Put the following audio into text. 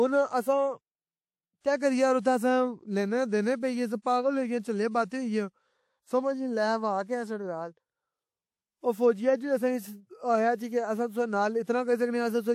ہن اساں کہ کری یار اتھاں تہ اساں لینے نے دینے پیئی گیس پاگل ہوئی گے چلے ہوی گیاں، سمجھ ہی نی لے ہوا کہ ساڈے نال۔ او فوجی جو اساں کی اخیا کہ اساں تُساں نال اِتنا کری سکنے آں اساں تُساں